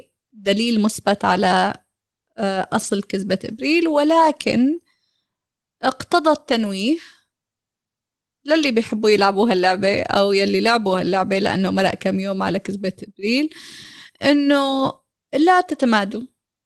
دليل مثبت على آه، اصل كذبة ابريل ولكن اقتضى التنويه للي بيحبوا يلعبوا هاللعبة أو يلي لعبوا هاللعبة لأنه مرق كم يوم على كذبة إبريل إنه لا تتمادوا